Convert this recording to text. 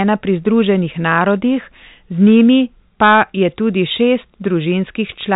pri Združenih narodih, z njimi pa je tudi šest družinskih